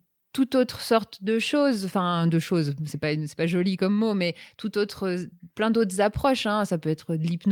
toute autre sorte de choses, enfin de choses, c'est pas c'est pas joli comme mot, mais tout autre, euh, plein d'autres approches. Hein. Ça peut être de l'hypnose